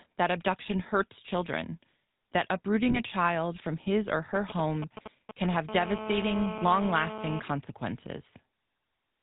that abduction hurts children, that uprooting a child from his or her home can have devastating, long lasting consequences.